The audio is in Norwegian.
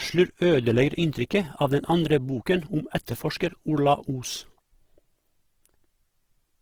Slurv ødelegger inntrykket av den andre boken om etterforsker Orla Os.